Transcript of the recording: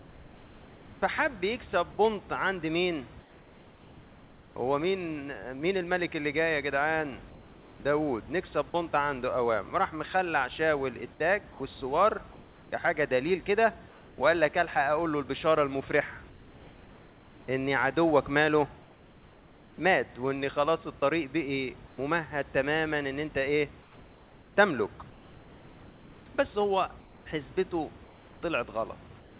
فحب يكسب بنط عند مين هو مين مين الملك اللي جاي يا جدعان داوود نكسب بنط عنده أوام راح مخلع شاول التاج والسوار كحاجة دليل كده وقال لك ألحق أقول له البشارة المفرحة إن عدوك ماله مات وإن خلاص الطريق بقي ممهد تماما إن أنت إيه تملك بس هو حسبته طلعت غلط